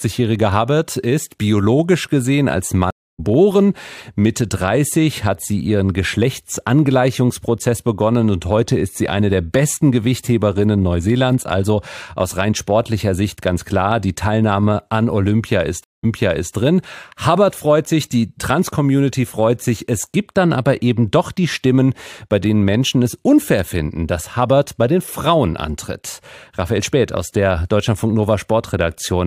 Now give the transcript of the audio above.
Hubbard ist biologisch gesehen als Mann geboren. Mitte 30 hat sie ihren Geschlechtsangleichungsprozess begonnen und heute ist sie eine der besten Gewichtheberinnen Neuseelands. Also aus rein sportlicher Sicht ganz klar, die Teilnahme an Olympia ist drin. Hubbard freut sich, die Trans-Community freut sich. Es gibt dann aber eben doch die Stimmen, bei denen Menschen es unfair finden, dass Hubbard bei den Frauen antritt. Raphael Spät aus der Deutschlandfunk Nova unserer Sportredaktion.